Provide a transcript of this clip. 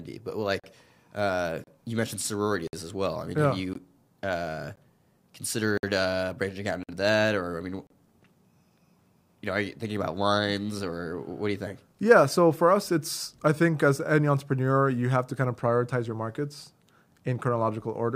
and D, but like uh, you mentioned sororities as well. I mean, yeah. have you uh, considered uh, branching out into that, or I mean, you know, are you thinking about lines, or what do you think? Yeah, so for us, it's I think as any entrepreneur, you have to kind of prioritize your markets in chronological order.